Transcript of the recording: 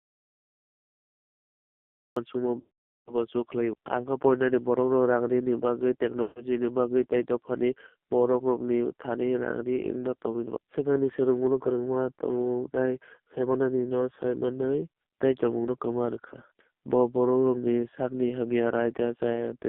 uansukna chubachu khlaio. Kaham khe porinani borokrok rang rini bagwi technologyni bagwi tei dophani borokrokni thani rang ri wngwi thango. Swkangni swrwngmungbo kwrwngma tonngmung tei saimanani no saimanwui tei tongmung no kwma rwkha. Bo borokrokno sakni hamya raida chayatwi